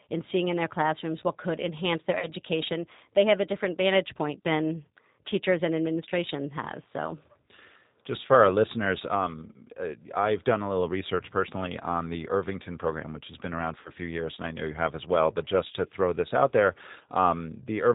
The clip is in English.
in seeing in their classrooms, what could enhance their education. They have a different vantage point than teachers and administration has. So just for our listeners, um, uh, I've done a little research personally on the Irvington program, which has been around for a few years, and I know you have as well. But just to throw this out there, um, the